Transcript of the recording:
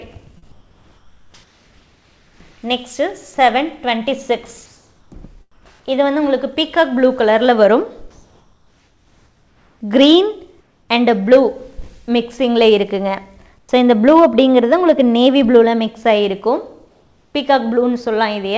next seven twenty six இது வந்து உங்களுக்கு பீக்காக் ப்ளூ கலரில் வரும் க்ரீன் அண்டு ப்ளூ மிக்ஸிங்கில் இருக்குங்க ஸோ இந்த ப்ளூ அப்படிங்கிறது உங்களுக்கு நேவி ப்ளூவில் மிக்ஸ் ஆகிருக்கும் பீக்காக் ப்ளூன்னு சொல்லலாம் இதையே